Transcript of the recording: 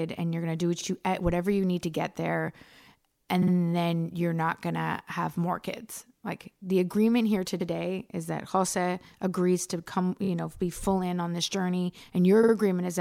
and you're going to do what you, whatever you need to get there. And then you're not going to have more kids. Like the agreement here today is that Jose agrees to come, you know, be full in on this journey. And your agreement is